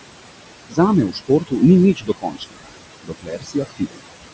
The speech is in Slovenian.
Zame v športu ni nič dokončnega, dokler si aktiven.